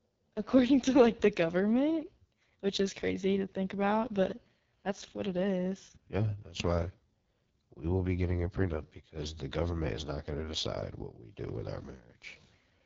according to like the government which is crazy to think about but that's what it is yeah that's why we will be getting a prenup because the government is not going to decide what we do with our marriage